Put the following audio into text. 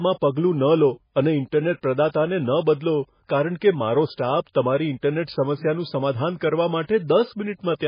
પગલું ન લો અને ઈન્ટરનેટ પ્રદાતાને ન બદલો કારણ કે મારો સ્ટાફ તમારી ઈન્ટરનેટ સમસ્યાનું સમાધાન કરવા માટે દસ મિનિટમાં